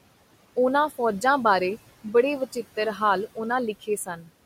ਉਹਨਾਂ ਫੋਜਾਂ ਬਾਰੇ ਬੜੇ ਵਚਿੱਤਰ ਹਾਲ ਉਹਨਾਂ ਲਿਖੇ ਸਨ.